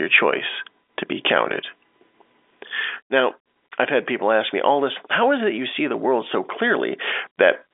your choice to be counted. Now, I've had people ask me all this how is it that you see the world so clearly that